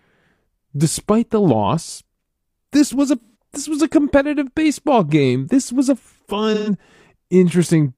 despite the loss, this was a this was a competitive baseball game. This was a fun, interesting